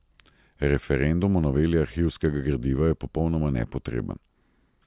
Referendum o noveli arhivskega gradiva je popolnoma nepotreben.